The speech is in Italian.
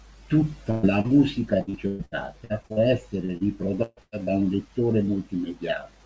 Tutta la musica ricercata può essere riprodotta da un lettore multimediale